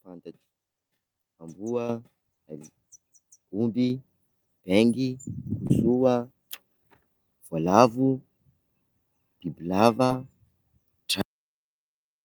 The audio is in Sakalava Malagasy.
fantatro: amboa, ay ley, omby, bengy, kisoa, voalavo, bibilava,